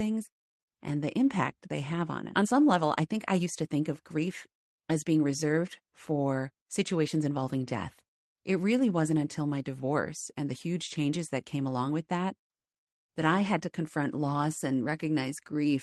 things and the impact they have on On some level, I think I used to think of grief as being reserved for situations involving death. It really wasn't until my divorce and the huge changes that came along with that that I had to confront loss and recognize grief